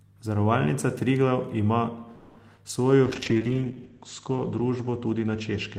Zavarovalnica Triglav ima svojo hčerinsko družbo tudi na Češkem.